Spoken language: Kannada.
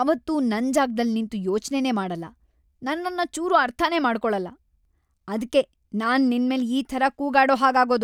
ಯಾವತ್ತೂ ನನ್‌ ಜಾಗ್ದಲ್‌ ನಿಂತು ಯೋಚ್ನೆನೇ ಮಾಡಲ್ಲ, ನನ್ನನ್ನ ಚೂರೂ ಅರ್ಥನೇ ಮಾಡ್ಕೊಳಲ್ಲ, ಅದ್ಕೇ ನಾನ್‌ ನಿನ್ಮೇಲ್‌ ಈ ಥರ ಕೂಗಾಡೋ ಹಾಗಾಗೋದು.